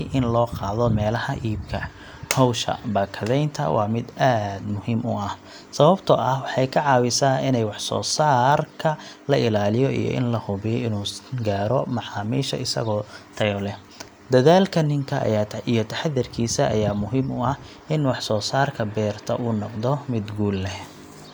in loo qaado meelaha iibka. Hawsha baakadaynta waa mid muhiim ah, sababtoo ah waxay ka caawisaa in wax soo saarka la ilaaliyo iyo in la hubiyo inuu gaaro macaamiisha isagoo tayo leh. Dadaalka ninka iyo taxaddarkiisa ayaa muhiim u ah in wax soo saarka beerta uu noqdo mid guul leh.